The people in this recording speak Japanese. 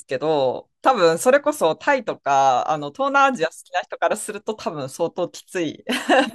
けど、多分、それこそタイとか、あの、東南アジア好きな人からすると、多分、相当きつい。